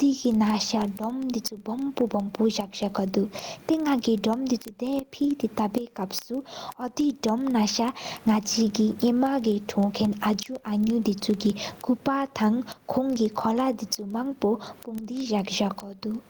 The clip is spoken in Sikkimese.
ཨོ་དེ་གི་ནང་ས་དོམ་དི་ཆུ་བོ་མོ་པོ་བོ་མོ་པོ། ཟག་ཟག་ཁོ་དུ་ཏེ་ཡང་གི། གོ་མ་དི་ཆུ་ན་དེ་ས་ཏེ་ཏ་ཡེ་ཐེ་་གག་སུ། ཨོ་དེ་དོམ་ནང་ས་གོ་ངག་ཆུང་ལི་ཡ་རངའི་ལེ། ཐོམ་ཁེན་ཨ་ཇུ་ཨ་ནུ་ཆུ་གི་མཁོན་ཁང་གི་ཁོན། གི་ཁོལ་དི་ཆུ་མང་པོ་པུང་དེ། ཟག་ཟག་ཁོ་དུ།